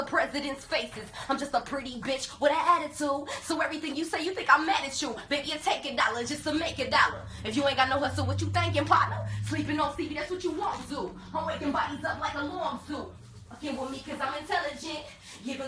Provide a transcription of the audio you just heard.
presidents' faces. I'm just a pretty bitch with an attitude. So everything you say, you think I'm mad at you. Baby, you're taking dollars just to make a dollar. If you ain't got no hustle, what you thinking, partner? Sleeping on TV, that's what you want to. I'm waking bodies up like a long suit. Fucking with me cause I'm intelligent. Giving